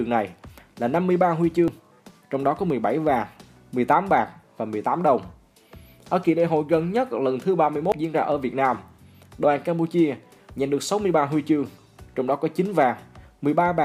trường này là 53 huy chương, trong đó có 17 vàng, 18 bạc và 18 đồng. Ở kỳ đại hội gần nhất lần thứ 31 diễn ra ở Việt Nam, đoàn Campuchia giành được 63 huy chương, trong đó có 9 vàng, 13 bạc